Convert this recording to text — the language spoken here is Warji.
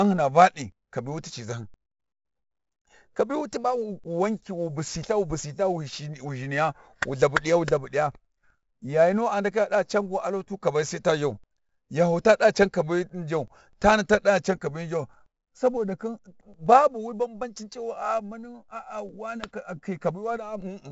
hina valthi kabi wuti ci zahyin kabi wut ba wu busi ltha wu busi ltha wu zhi'zhiniya wu lthabudiya lthabudiya yayinu a ndakhi a ndaka ɗaɗ can gu aro tu kabai sai ta zhau, yahu ta da can kabai zhau, saboda khin babu wi banbanci cewa aa mani aa wane a khi kabi wara